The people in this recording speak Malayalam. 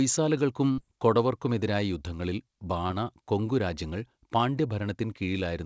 ഹൊയ്സാലകൾക്കും കൊടവർക്കുമെതിരായ യുദ്ധങ്ങളിൽ ബാണ, കൊങ്കു രാജ്യങ്ങൾ പാണ്ഡ്യ ഭരണത്തിൻ കീഴിലായിരുന്നുവെന്ന്